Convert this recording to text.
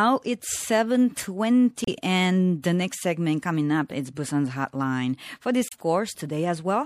it's 7.20 and the next segment coming up is Busan's Hotline. For this course, today as well,